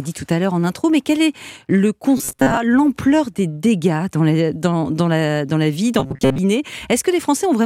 dit tout à l'heure en intro, mais quel est le constat, l'ampleur des dégâts dans la, dans, la, dans la vie, dans vos cabinets Est-ce que les Français ont